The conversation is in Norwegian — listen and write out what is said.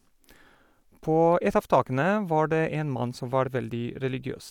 På ett av takene var det en mann som var veldig religiøs.